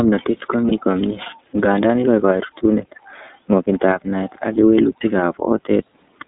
Ng'omnotet komi komie, ngandan ikoekei rutunet, nwokindab naet ak kewelutikab oteb